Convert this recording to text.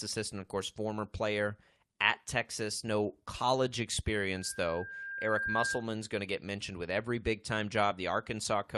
assistant, of course, former player at Texas. No college experience, though. Eric Musselman's going to get mentioned with every big time job, the Arkansas